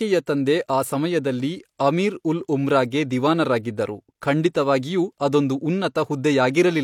ಆಕೆಯ ತಂದೆ ಆ ಸಮಯದಲ್ಲಿ ಅಮೀರ್ ಉಲ್ ಉಮ್ರಾಗೆ ದಿವಾನರಾಗಿದ್ದರು, ಖಂಡಿತವಾಗಿಯೂ ಅದೊಂದು ಉನ್ನತ ಹುದ್ದೆಯಾಗಿರಲಿಲ್ಲ.